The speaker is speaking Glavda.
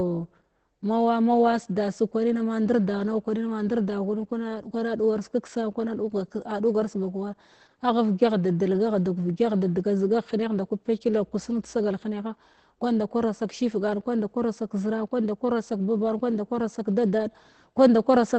toh ma wa mau wa sedaseg kwanin ma ndirda nau kwanim ma ndirda kwana duwar kaksa agha dev gyagh de chilgagh de deg zigagh heneh ndaku piky lakkas nud sagal kashifgan kwan nda kwa rasa kazir an kwan nda kwa rasa kaba ban kwan nda kwa rasa kadadn kwan nda kwa rasa